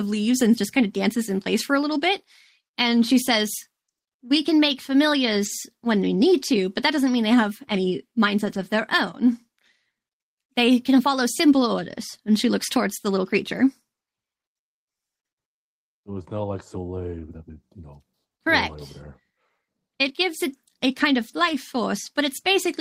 of leaves and just kind of dances in place for a little bit. And she says, we can make familiars when we need to, but that doesn't mean they have any mindsets of their own. They can follow simple orders. And she looks towards the little creature. It was not like Soleil that we, you know, correct. It gives it a kind of life force, but it's basically